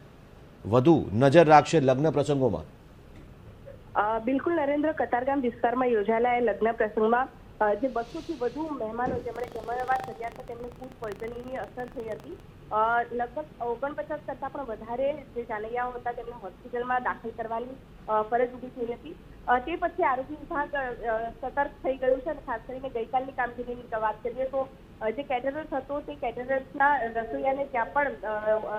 વધુ નજર રાખશે લગ્ન પ્રસંગોમાં બિલકુલ નરેન્દ્ર કતારગામ વિસ્તારમાં યોજાયેલા એ લગ્ન પ્રસંગમાં જે બસોથી વધુ મહેમાનો જેમણે જમણવાર કર્યા હતા તેમને ફૂડ પોઈઝનિંગની અસર થઈ હતી લગભગ ઓગણપચાસ કરતા પણ વધારે જે જાનૈયાઓ હતા તેમને હોસ્પિટલમાં દાખલ કરવાની ફરજ ઉભી થઈ હતી તે પછી આરોગ્ય વિભાગ સતર્ક થઈ ગયું છે અને ખાસ કરીને ગઈકાલની કામગીરીની વાત કરીએ તો જે કેટરર્સ હતો તે કેટરર્સના રસોઈયાને ત્યાં પણ